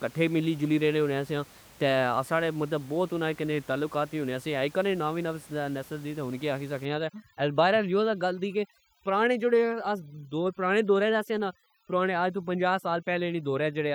کٹھے ملی جلی رہنے ہونے سیاتہ ساڑے بوت مطلب تعلوقات ہونے سے اکنا وی نا نا دسی سکنے تہ ہور کہ آکھی سکنے آ تہ بارہہ نی یو گل دی کہ پرانے جیڑے آس پرانے دورہچ سے آ نا اج تو پنجا سال نے پہلے دورہچ